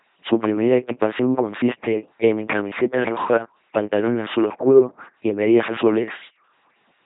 Su primera equipación consiste en camiseta roja, pantalón azul oscuro y medias azules.